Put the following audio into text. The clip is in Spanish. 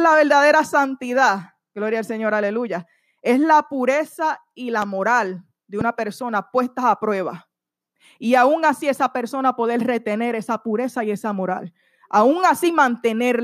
la verdadera santidad? Gloria al Señor, aleluya. Es la pureza y la moral de una persona puestas a prueba. Y aún así esa persona poder retener esa pureza y esa moral. Aún así mantenerla.